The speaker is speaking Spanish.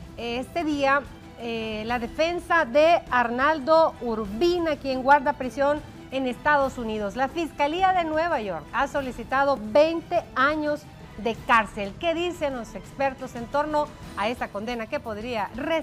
eh, este día eh, la defensa de Arnaldo Urbina, quien guarda prisión en Estados Unidos. La Fiscalía de Nueva York ha solicitado 20 años de cárcel. ¿Qué dicen los expertos en torno a esta condena que podría